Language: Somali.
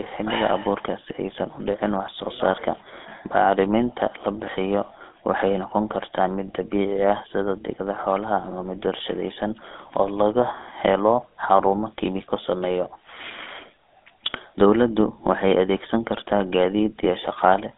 xilliga abuurka si aysan u dhicin waxsoosaarka. Bacriminta la bixiyo waxay noqon kartaa mid dabiici ah sida digada xoolaha ama mid warshadaysan oo laga helo xarumo kiimiko sameeya. Dawladdu waxay adeegsan kartaa gaadiid iyo shaqaale